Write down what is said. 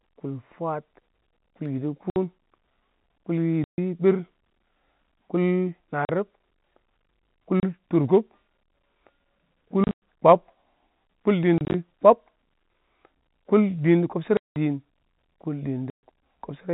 kʊl fwaad kʊl yidi kuun kʊl yidi biir, kʊl narɪb kʊl tʊrkʊb kʊl kib kʊl dɪɪn dɪ kibi kʊl dɪɪn dɪ kib dɪɪn dɪ kib shɪdo dɪɪn kʊl dɪɪn dɪ kib shɛrɛ